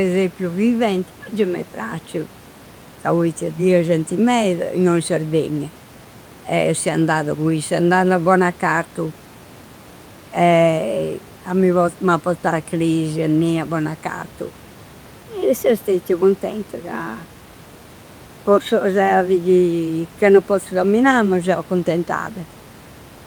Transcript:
presepiu viventi. Già m'è pracciu! Ca poitta di fia genti meda innoi in Sardegna, e seu andada cu issa, andada a Bonacartu e a mi por. M'a pottau a cresia innia a Bonaccattu. Eh! Seu stettiu cuntenta ca po s'o. S'etadi chi, ca no pozzu camminai mi seu accontentada.